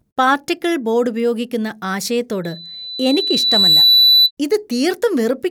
Particle board ഉപയോഗിക്കുന്ന ആശയത്തോട് എനിക്ക് ഇഷ്ടമല്ല . ഇത് തീർത്തും വെറുപ്പിക്കുന്നതാ.